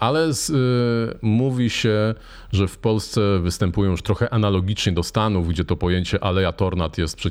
ale z, y, mówi się, że w Polsce występują już trochę analogicznie do Stanów, gdzie to pojęcie aleja tornat jest przecież